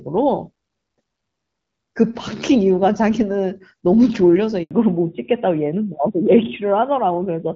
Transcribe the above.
감독으로 그 바뀐 이유가 자기는 너무 졸려서 이걸 못 찍겠다고 예능 나와서 얘기를 하더라고 그래서